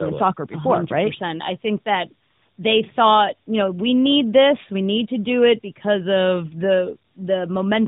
women's soccer before, 100%. right? I think that they thought, you know, we need this, we need to do it because of the the momentum